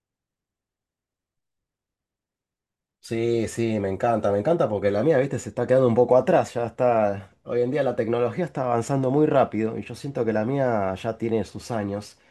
Sí, sí, me encanta, me encanta porque la mía, viste, se está quedando un poco atrás, ya está, hoy en día la tecnología está avanzando muy rápido y yo siento que la mía ya tiene sus años